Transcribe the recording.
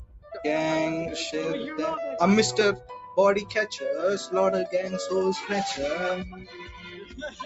Gang shit, I'm Mr. Body Catcher, Slaughter Gang Soul Snatcher.